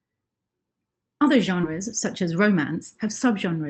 Other genres, such as romance, have subgenres